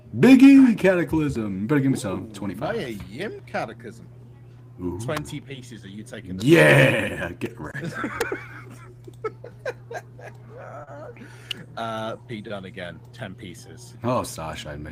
Biggie Cataclysm. Better give me Ooh, some. Twenty five. Yeah, Yim Cataclysm. Ooh. 20 pieces are you taking? yeah, get ready. uh, Pete again, 10 pieces. Oh, Sasha, I